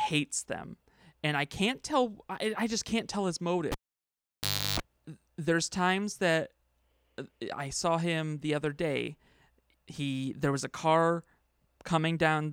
hates them. And I can't tell, I, I just can't tell his motives there's times that uh, I saw him the other day he there was a car coming down